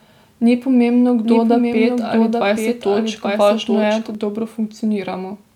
Ni pomembno, kdo da pet ali dvajset točk, važno je, da dobro funkcioniramo.